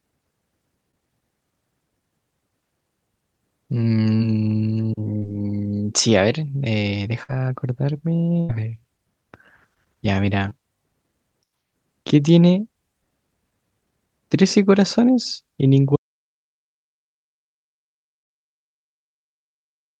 Mm, sí, a ver, eh, deja acordarme. A ver, ya, mira. ¿Qué tiene 13 corazones y ningún